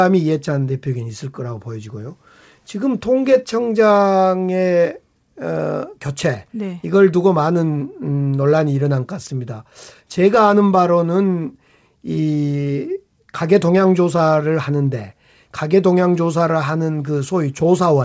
이해찬 대표에겐 있을 거라고 보여지고요. 지금 통계청장의 어, 교체 네. 이걸 두고 많은 음, 논란이 일어난 것 같습니다. 제가 아는 바로는 이 가계 동향 조사를 하는데 가계 동향 조사를 하는 그 소위 조사원